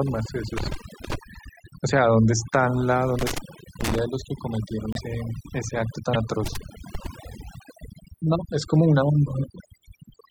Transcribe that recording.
forma. es- Eso o sea, ¿dónde están la, dónde de los que cometieron ese, ese acto tan atroz? No, es como un abandono,